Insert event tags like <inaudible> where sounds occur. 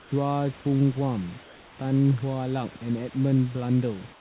Chua Phung <unintelligible> Tan Hwa Luck and Edmund Blundell